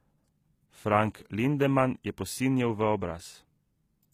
Frank Lindeman je posinjel v obraz.